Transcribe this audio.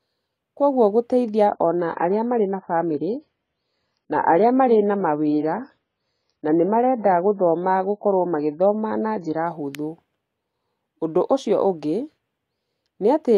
kogwo gũteithia ona arĩa marĩ na bamĩrĩ, na arĩa marĩ na mawĩra na nĩ marenda gũthoma gũkorwo magĩthoma na njĩra hũthũ. Ũndũ ũcio ũngĩ, nĩ atĩ